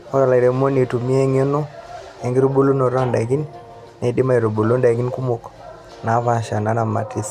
Ore olairemon oitumia eng'eno enkitubulunoto ondaikin neidim aitubulu ndaikin kumok naapasha neramat